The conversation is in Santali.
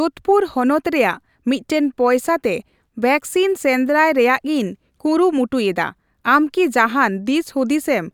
ᱡᱳᱫᱷᱯᱩᱨ ᱦᱚᱱᱚᱛ ᱨᱮᱭᱟᱜ ᱢᱤᱴᱴᱮᱱ ᱯᱚᱭᱥᱟ ᱛᱮ ᱣᱮᱠᱥᱤᱱ ᱥᱮᱱᱫᱽᱨᱟᱭ ᱨᱮᱭᱟᱜᱤᱧ ᱠᱩᱨᱩᱢᱩᱴᱩᱭᱮᱫᱟ, ᱟᱢ ᱠᱤ ᱡᱟᱦᱟᱸᱱ ᱫᱤᱥᱦᱩᱫᱤᱥᱮᱢ